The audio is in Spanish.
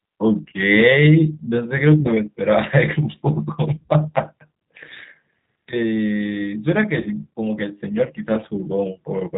Ok, no sé, creo que me esperaba algo un poco más. Eh, yo era que el- como que el señor quizás jugó un poco